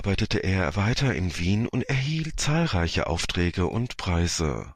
arbeitete er weiter in Wien und erhielt zahlreiche Aufträge und Preise.